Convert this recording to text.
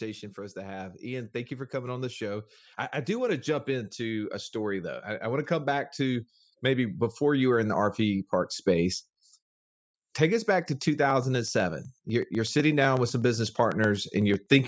for us to have. Ian, thank you for coming on the show. I, I do want to jump into a story though. I, I want to come back to maybe before you were in the RV park space. Take us back to 2007. You're, you're sitting down with some business partners, and you're